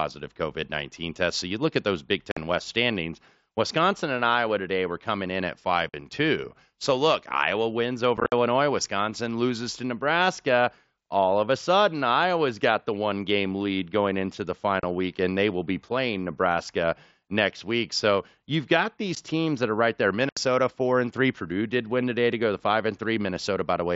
positive COVID 19 test. So you look at those Big Ten West standings. Wisconsin and Iowa today were coming in at five and two. So look, Iowa wins over Illinois. Wisconsin loses to Nebraska all of a sudden Iowa's got the one game lead going into the final week, and they will be playing Nebraska next week. So you've got these teams that are right there. Minnesota four and three. Purdue did win today to go to five and three. Minnesota, by the way,